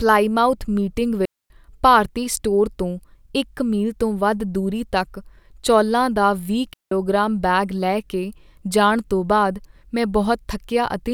Plymouth meeting ਭਾਰਤੀ store ਤੋਂ ਇੱਕ ਮੀਲ ਤੋਂ ਵੱਧ ਦੂਰੀ ਤੱਕ ਚੌਲਾਂ ਦਾ ਵੀਹ ਕਿਲੋਗ੍ਰਾਮ ਬੈਗ ਲੈ ਕੇ ਜਾਣ ਤੋਂ ਬਾਅਦ ਮੈਂ ਬਹੁਤ ਥੱਕਿਆ ਅਤੇ